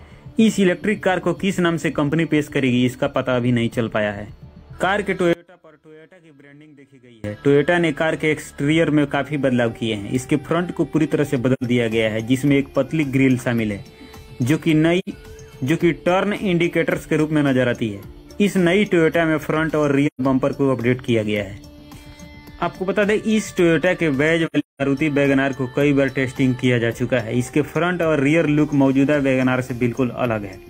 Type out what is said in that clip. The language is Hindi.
इस इलेक्ट्रिक कार को किस नाम से कंपनी पेश करेगी इसका पता अभी नहीं चल पाया है कार के टोयोटा पर टोयोटा की ब्रांडिंग देखी गई है टोयोटा ने कार के एक्सटीरियर में काफ़ी बदलाव किए हैं इसके फ्रंट को पूरी तरह से बदल दिया गया है जिसमें एक पतली ग्रिल शामिल है जो कि नई जो कि टर्न इंडिकेटर्स के रूप में नजर आती है इस नई टोयोटा में फ्रंट और रियर बम्पर को अपडेट किया गया है आपको बता दें इस टोयोटा के बैज वाली मारुति वैगनार को कई बार टेस्टिंग किया जा चुका है इसके फ्रंट और रियर लुक मौजूदा वैगनार से बिल्कुल अलग है